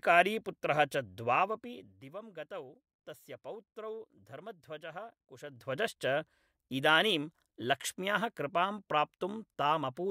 उत्तराधिकारीपुत्रः च द्वावपि दिवं गतौ तस्य पौत्रौ धर्मध्वजः कुशध्वजश्च इदानीं लक्ष्म्याः कृपां प्राप्तुं